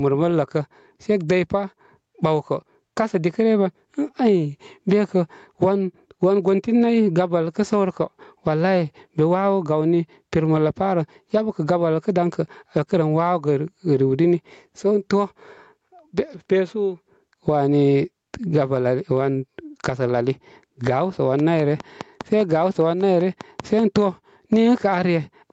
murməl ləkə sei dəy pā ɓaw kə kasə dikə ryə ban ən ay be kə wan gontini nay gabal lkə səw rə kə wallahi be wawo gawni pirmal kə parə yabə kə gabal kə daŋ kə be kə ren wawo gə riwdini sə ən to be subar wani gabal ali wan kasaturunl ali gawsə wan nayrgə sei gaw sə wan nayryə ən to niŋkə kə a re